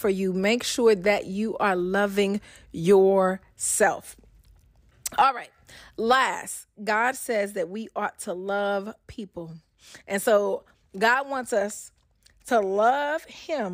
for you. Make sure that you are loving yourself. All right. Last, God says that we ought to love people. And so God wants us to love Him